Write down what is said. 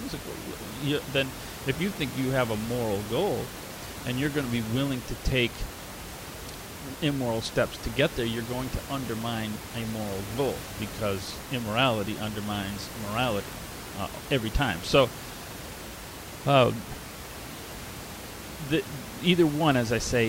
and it's like well you, then if you think you have a moral goal and you're going to be willing to take immoral steps to get there, you're going to undermine a moral goal because immorality undermines morality uh, every time. So, uh, the either one, as I say,